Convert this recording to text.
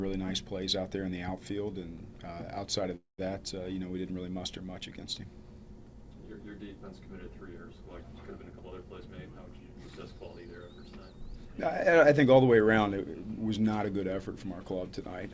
really nice plays out there in the outfield, and uh, outside of that, uh, you know, we didn't really muster much against him. Your, your defense committed three errors. Like could have been a couple other plays made. How would you assess quality there over time? I, I think all the way around, it, was not a good effort from our club tonight.